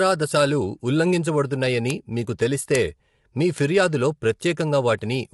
అత్యవసరాదశాలు ఉల్లంఘించబడుతున్నాయని మీకు తెలిస్తే, మీ ఫిర్యాదులో ప్రత్యేకంగా వాటిని